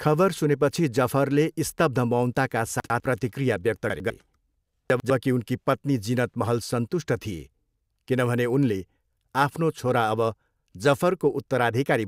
खबर सुनेपछि जफरले स्तब्ध मौनताका साथ प्रतिक्रिया व्यक्त गरे जबकि उनकी पत्नी जिनत महल सन्तुष्ट थिए किनभने उनले आफ्नो छोरा अब जफरको उत्तराधिकारी